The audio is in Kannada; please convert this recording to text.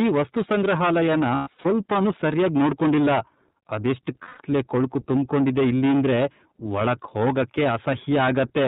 ಈ ವಸ್ತುಸಂಗ್ರಹಾಲಯನ ಸ್ವಲ್ಪನೂ ಸರ್ಯಾಗ್ ನೋಡ್ಕೊಂಡಿಲ್ಲ, ಅದೆಷ್ಟ್ ಕತ್ಲೆ, ಕೊಳ್ಕು ತುಂಬ್ಕೊಂಡಿದೆ ಇಲ್ಲೀಂದ್ರೆ ಒಳಗ್ ಹೋಗಕ್ಕೇ ಅಸಹ್ಯ ಆಗತ್ತೆ.